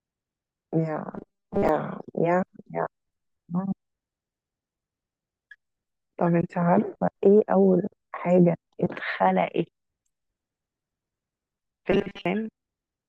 يا يا يا يا طب انت عارفه ايه اول حاجه اتخلقت في الاسلام